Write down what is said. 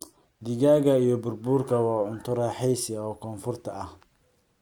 Digaag iyo bur burku waa cunto raaxaysi oo koonfurta ah.